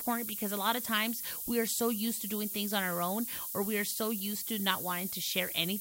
important because a lot of times we are so used to doing things on our own or we are so used to not wanting to share anything.